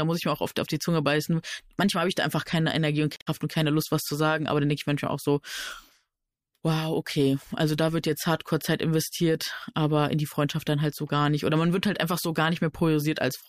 da muss ich mir auch oft auf die Zunge beißen. Manchmal habe ich da einfach keine Energie und Kraft und keine Lust, was zu sagen. Aber dann denke ich manchmal auch so, wow, okay, also da wird jetzt hardcore Zeit investiert, aber in die Freundschaft dann halt so gar nicht. Oder man wird halt einfach so gar nicht mehr priorisiert als